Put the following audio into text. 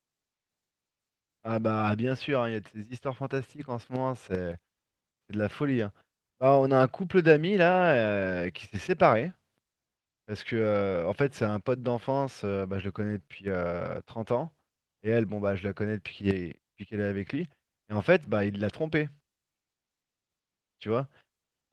Ah bah bien sûr, hein, il y a des histoires fantastiques en ce moment, c'est c'est de la folie. hein. Bah, on a un couple d'amis là euh, qui s'est séparé, parce que euh, en fait, c'est un pote d'enfance, euh, bah, je le connais depuis euh, 30 ans, et elle, bon bah je la connais depuis qu'il est- depuis qu'elle est avec lui, et en fait, bah il l'a trompée, tu vois.